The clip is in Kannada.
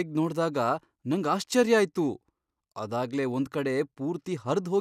ತೆಗ್ದ್ ನೋಡ್ದಾಗ ನಂಗ್ ಆಶ್ಚರ್ಯ ಆಯ್ತು, ಅದಾಗ್ಲೇ ಒಂದ್ಕಡೆ ಪೂರ್ತಿ ಹರ್ದ್